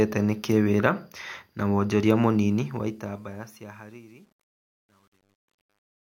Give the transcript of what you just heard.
ni kĩwĩra, na wonjorithia mũnini wa itambaya cia hariri na ũrĩmi na igaanda